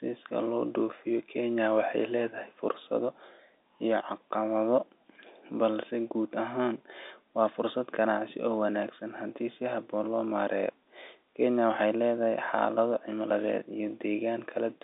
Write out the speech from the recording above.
lodofiyo, kenya waxay ledahay fursado iyo caqibado balse gud ahan wa fursad ganacsi oo wanagsan hadi si habon lomareyo, kenya waxay ledahay xalado cimiladed iyo degan kaladuwan